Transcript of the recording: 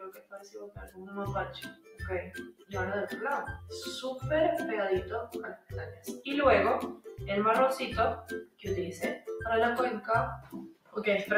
creo que es parecido a que como un mapache. Ok, y ahora del otro lado, súper pegadito a las pestañas. Y luego, el marroncito que utilicé para la cuenca. Ok, espero